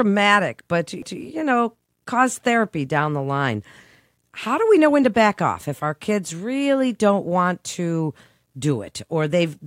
traumatic, but you know, cause therapy down the line how do we know when to back off if our kids really don't want to do it or they've